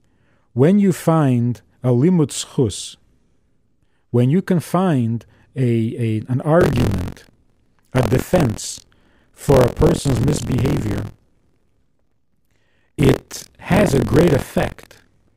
when you find a limud zechus, when you can find a, a, an argument, a defense for a person's misbehavior, it has a great effect